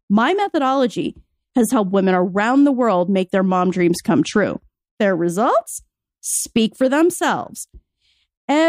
My methodology has helped women around the world make their mom dreams come true. Their results speak for themselves.